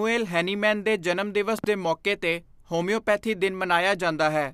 Hahnemann ਦੇ ਜਨਮਦਿਵਸ ਦੇ ਮੌਕੇ ਤੇ ਹੋੰਮਿਓਪੈਥੀ ਦਿਨ ਮਨਾਇਆ ਜਾਂਦਾ ਹੈ।